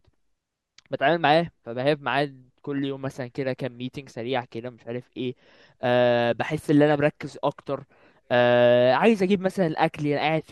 بتعامل معاه فبهاب معاه كل يوم مثلا كده كام ميتنج سريع كده مش عارف ايه أه بحس ان انا مركز اكتر أه عايز اجيب مثلا الاكل انا قاعد